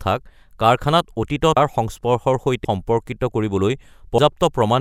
অৱস্থাক কাৰখানাত অতীতত পাৰাৰ সংস্পৰ্শৰ সৈতে সম্পৰ্কিত কৰিবলৈ পৰ্যাপ্ত প্ৰমাণ